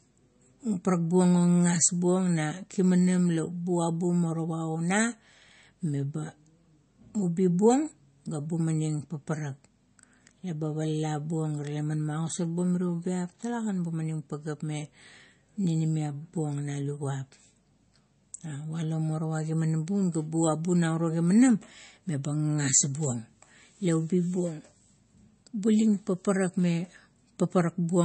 paparak buong o gagas na kimanam, la buvabu morowa una, leba ubi buong ga bumaning paparak. Leba palala buong ga rale magasor buong miro ubiap, ta lagan bumaning pagap me ninimiap buong na luvan. La valo morowa gimanam ga buvabu na uro gimanam eba gagas buong, le ubibuong bulin paparak me paparak buongm